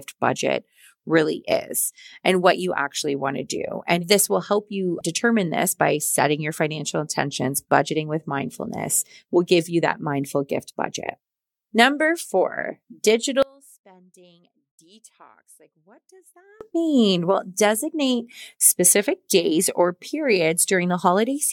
budget really is and what you actually want to do. And this will help you determine this by setting your financial intentions, budgeting with mindfulness will give you that mindful gift budget. Number four, digital spending detox. Like, what does that mean? Well, designate specific days or periods during the holiday